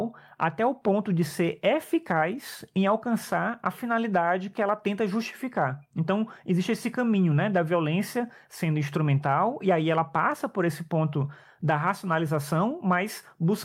até o ponto de ser eficaz em alcançar a finalidade que ela tenta justificar. Então, existe esse caminho, né, da violência sendo instrumental e aí ela passa por esse ponto da racionalização, mas